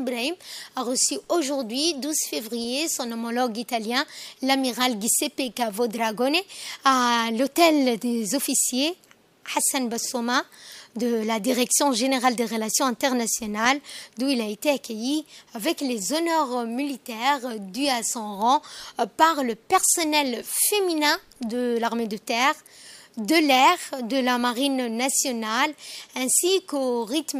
Ibrahim, a reçu aujourd'hui, 12 février, son homologue italien, l'amiral Giuseppe Cavodragone, à l'hôtel des officiers Hassan Bassoma de la Direction générale des relations internationales, d'où il a été accueilli avec les honneurs militaires dus à son rang euh, par le personnel féminin de l'armée de terre, de l'air de la marine nationale ainsi qu'au rythme